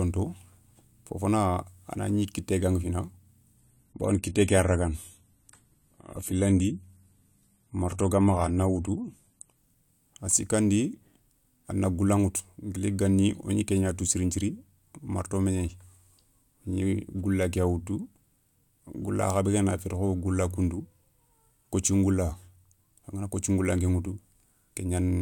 ntonto fo fana, a na gni kitté gaηa fina, bawoni kitté ké yana ragana, a filandi marteau ga makha a na woutou, a sikandi a na goula ηoutou gueli gani wogni ké gna tou siri nthiri, marteau mé gnéy, gni goula ké ya woutou goula kha bé guéni a fétti kho goula koundou, kothi ngoula angada kothi ngoula nké woutou ké gnane